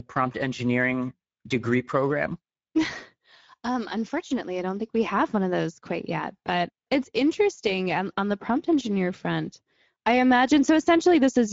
prompt engineering degree program? Um, unfortunately, I don't think we have one of those quite yet, but it's interesting. And um, on the prompt engineer front, I imagine so. Essentially, this is